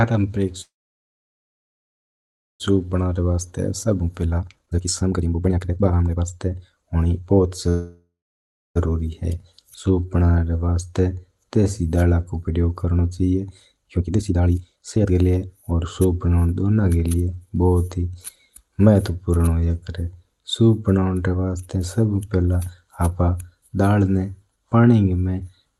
पहिलो जो सोप बनावणा वास्ता सामग्री को चाहीजा बा आपणा हुओ जरूरी है। सोप बनावणा वास्ता आभू फेहला देसी दालो रो उपयोग हुवो है। देसी डाल हे स्वास्थ्य का लियौ और सोप बनावण वास्ता उपयोगी हुवो है। सोप बनावणा वास्ता सभू पहला आप दाल ना भेज्यो